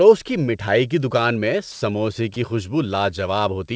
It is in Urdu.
پڑوس کی مٹھائی کی دکان میں سموسے کی خوشبو لاجواب ہوتی